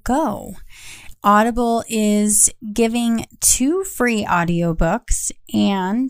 go? Audible is giving two free audiobooks and